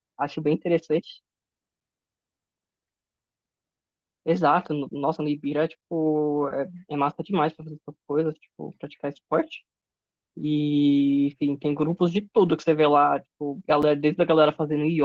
acho bem interessante. Exato, no- nossa, no Ibira, tipo, é, é massa demais pra fazer essas coisas, tipo, praticar esporte. E, enfim, tem grupos de tudo que você vê lá, tipo, galera, desde a galera fazendo